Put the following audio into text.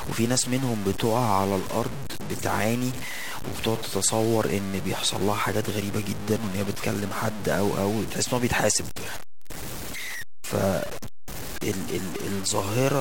وفي ناس منهم بتقع على الأرض بتعاني وبتقعد تتصور إن بيحصل لها حاجات غريبة جدا وإن هي بتكلم حد أو أو تحس إن هو بيتحاسب فالظاهرة